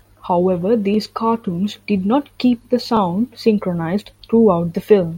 However, these cartoons did not keep the sound synchronized throughout the film.